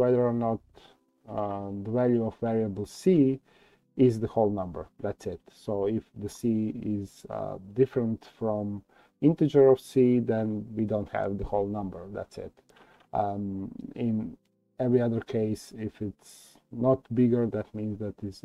whether or not uh, the value of variable c is the whole number that's it so if the c is uh, different from integer of c then we don't have the whole number that's it um, in every other case if it's not bigger that means that is